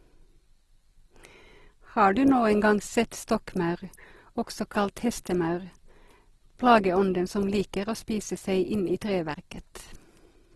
Har du noen gang sett stokkmaur, også kalt hestemaur, plageånden som liker å spise seg inn i treverket?